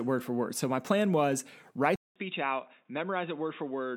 it word for word. So my plan was write the speech out, memorize it word for word,